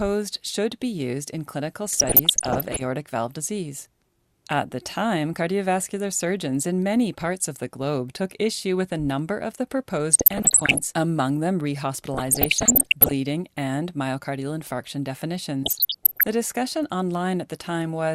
proposed should be used in clinical studies of aortic valve disease. At the time, cardiovascular surgeons in many parts of the globe took issue with a number of the proposed endpoints, among them rehospitalization, bleeding, and myocardial infarction definitions. The discussion online at the time was,